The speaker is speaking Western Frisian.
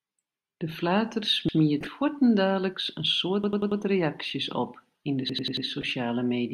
De flater smiet fuortendaliks in soad reaksjes op yn de sosjale media.